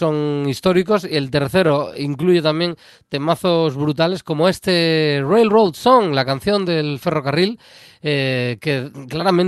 son históricos y el tercero incluye también temazos brutales como este Railroad Song, la canción del ferrocarril. Eh, que claramente,